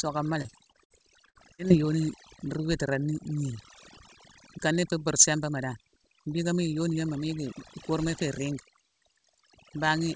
isokama la yi. Yuna yuni ru witirani gni. I kana ifu bur simbama dan. Mbhicka yooniyuma mu yick ikurma ifé iringi. Mbangh i